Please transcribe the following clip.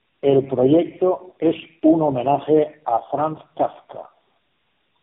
El proyecto es un homenaje a Franz Kafka.